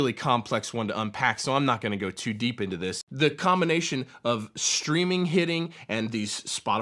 complex one to unpack, so I'm not gonna go too deep into this. The combination of streaming hitting and these Spotify